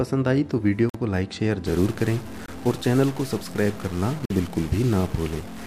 पसंद आई तो वीडियो को लाइक शेयर ज़रूर करें और चैनल को सब्सक्राइब करना बिल्कुल भी ना भूलें